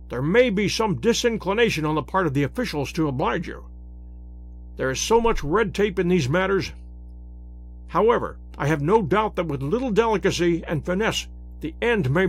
There may be some disinclination on the part of the officials to oblige you. There is so much red tape in these matters. However, I have no doubt that with little delicacy and finesse the end may